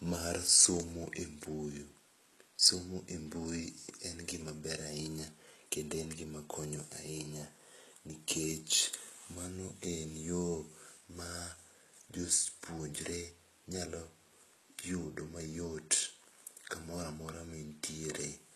MAR SOMO E MBUI. SOMO e mbui EN GIM MA BER AHINYA kendo en gi ma konyo ahinya nikech ma no en yoo ma jopuonjre nyalo yudo mayot ka moro amora ma en tiere